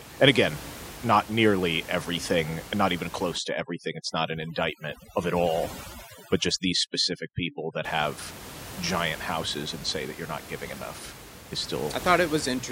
and again, not nearly everything, not even close to everything. It's not an indictment of it all, but just these specific people that have giant houses and say that you're not giving enough is still. I thought it was